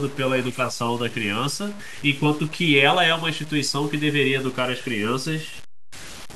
pela educação da criança. Enquanto que ela é uma instituição que deveria educar as crianças,